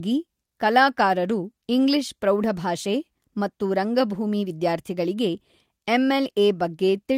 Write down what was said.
ಕಲಾಕಾರರು English ಪ್ರೌಢಭಾಷೆ ಮತ್ತು ರಂಗಭೂಮಿ ವಿದ್ಯಾರ್ಥಿಗಳಿಗೆ ಎಂಎಲ್ಎ ಬಗ್ಗೆ